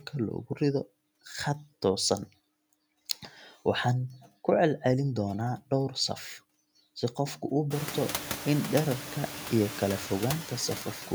loogu riddo khad toosan. Waxaan ku celcelin doonaa dhowr saf, si qofku u barto in dhererka iyo kala fogaanta safafku